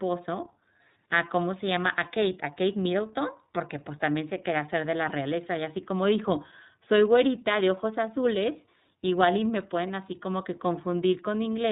esposo a cómo se llama, a Kate, a Kate Middleton, porque pues también se quería hacer de la realeza y así como dijo, soy güerita de ojos azules, igual y me pueden así como que confundir con inglesa